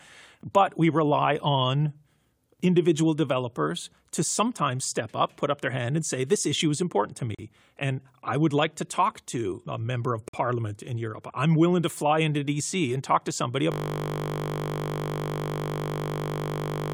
But we rely on individual developers to sometimes step up, put up their hand, and say, This issue is important to me. And I would like to talk to a member of parliament in Europe. I'm willing to fly into DC and talk to somebody